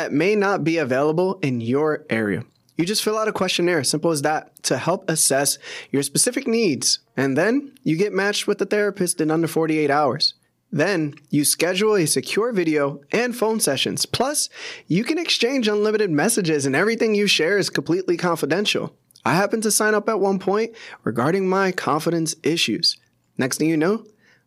that may not be available in your area. You just fill out a questionnaire, simple as that, to help assess your specific needs, and then you get matched with a the therapist in under 48 hours. Then you schedule a secure video and phone sessions. Plus, you can exchange unlimited messages and everything you share is completely confidential. I happened to sign up at one point regarding my confidence issues. Next thing you know,